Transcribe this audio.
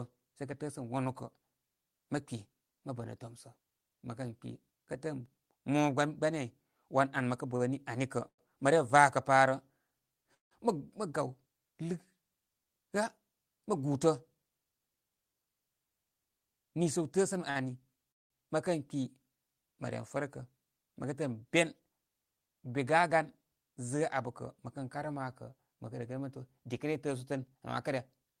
sə' kə tə'ə' sə'm wanu kə' mə' kpi, mə bə'nə' tomsə. Məkə'n kpi kə tə'ə' ən mo gbo gbani ai, wan mə kə' bə' ni ani kə' mə re rakə' pa rə, maq mə gaw lɨlɨ a mə gūtə. Niisə təəsənəm ami mə kən kpi mə ren fərkə. Mə tə'ə' mən ben be gagan. zə'ə' a abə kə' məkə karə makə' ən to dire i tə'ə' su tə'n mə 'wakə rə ya